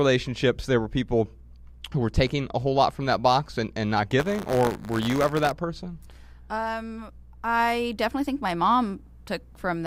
relationships there were people who were taking a whole lot from that box and, and not giving, or were you ever that person? Um, I definitely think my mom took from